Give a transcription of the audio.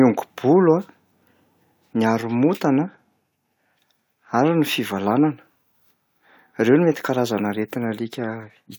miongo-bolo a, ny haromotana, ary ny fivalanana. Reo no mety karazana aretina hita